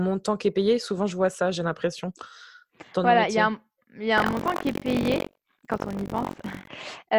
montant qui est payé. Souvent, je vois ça, j'ai l'impression. Voilà, il y, a un, montant qui est payé quand on y pense.